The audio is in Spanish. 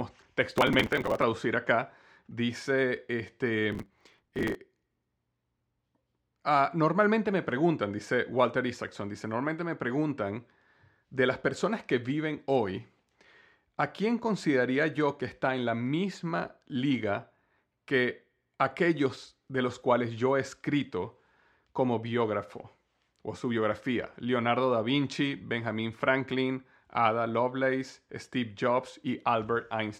textualmente, aunque voy a traducir acá, dice, este, eh, ah, normalmente me preguntan, dice Walter Isaacson, dice, normalmente me preguntan de las personas que viven hoy, ¿a quién consideraría yo que está en la misma liga que aquellos de los cuales yo he escrito como biógrafo o su biografía? Leonardo da Vinci, Benjamin Franklin, Ada Lovelace, Steve Jobs y Albert Einstein.